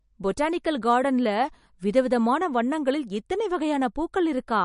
botanical கார்டன்ல, விதவிதமான வண்ணங்களில், இத்தன வகையான பூக்கள் இருக்கா...